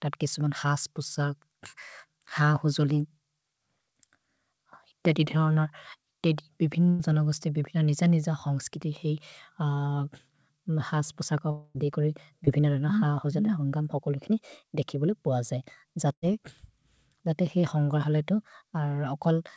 तत् किसुमन् हास् पुसक्, हा होजोलिन्। तेति धर्नर्, तेति, बिभिन जन गुस्ति, बिभिन निज निज होन्ग्स्किति हेइ हास् पुसक अदेकोरि, बिभिन जन हा होजोलिन् होन्गम् भखोलुकिनि देखिपोले प्वजे। जते, जते हेइ होन्गर्हलेतो अकल्